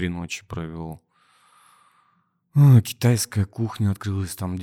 ночи провел. А, китайская кухня открылась, там